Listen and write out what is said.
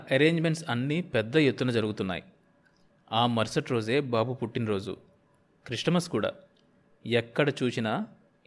arrangements అన్నీ పెద్ద ఎత్తున జరుగుతున్నాయి ఆ మరుసటి రోజే బాబు పుట్టినరోజు క్రిస్టమస్ కూడా ఎక్కడ చూసినా